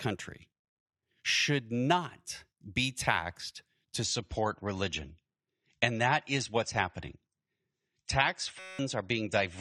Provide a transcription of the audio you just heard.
country should not be taxed to support religion. And that is what's happening tax funds are being